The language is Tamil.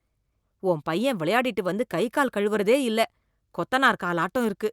உன் பையன், விளையாடிட்டு வந்து கை கால் கழுவுறதே இல்ல...கொத்தனார் காலாட்டம் இருக்கு...